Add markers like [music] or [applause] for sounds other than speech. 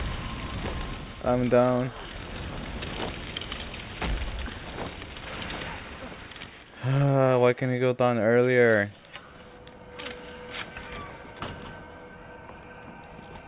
I'm down. [sighs] Why can't you go down earlier?